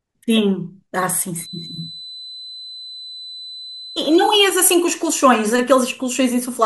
Sim, ah, sim, sim, sim. E não ias assim com os colchões, aqueles colchões insufláveis,